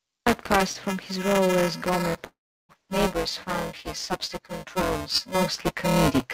Typecast from his role as Gomer Pyle, Nabors found his subsequent roles mostly comedic.